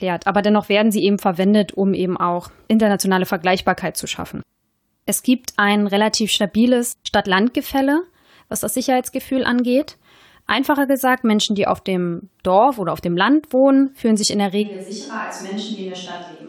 erklärt, aber dennoch werden sie eben verwendet, um eben auch internationale Vergleichbarkeit zu schaffen. Es gibt ein relativ stabiles Stadt-Land-Gefälle, was das Sicherheitsgefühl angeht. Einfacher gesagt, Menschen, die auf dem Dorf oder auf dem Land wohnen, fühlen sich in der Regel sicherer als Menschen, die in der Stadt leben.